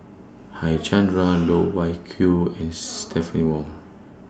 Harichandra Loh Wai Kiew and Stephanie Wong